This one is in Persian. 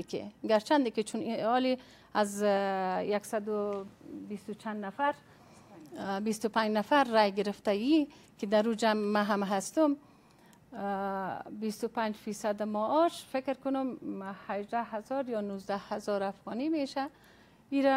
که گرچندی که چون حالی از 120 چند نفر 25 نفر رای گرفته ای که در او جمع هم هستم 25 فیصد معاش فکر کنم 18 هزار یا 19 هزار افغانی میشه ایره